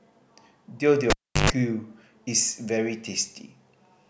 Deodeok Gui is very tasty